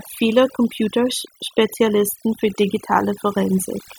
viele Computerspezialisten für digitale Forensik.